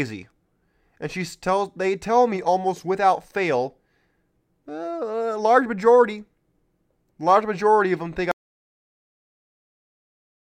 And she tells, they tell me almost without fail, uh, large majority, large majority of them think I